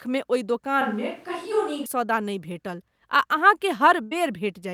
ओहि दोकानमे कहियो नीक सौदा नहि भेटल आ अहाँकेँ हर बेर भेटि